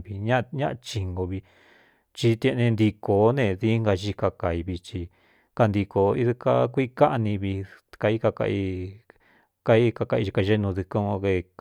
vi ñaꞌa chingo vi ci teꞌne ntíkō ne dinga xii ka kai vií ci kantiko idɨ kakui káꞌni vi kaíkaíkakaꞌixikaxé nu dɨ kono